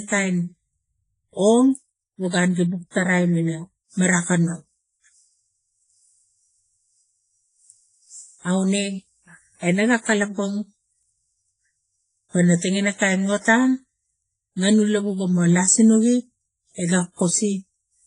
kain ong lo gun nok taraim ina marakano aurege ene ga kalapang pana tingena kain ota nganu manu lau gomo las sinugi ega kosi